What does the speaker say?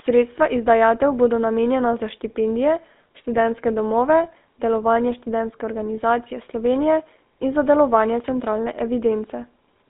Sredstva iz dajatev bodo namenjena za štipendije, študentske domove, delovanje Študentske organizacije Slovenije in za delovanje centralne evidence.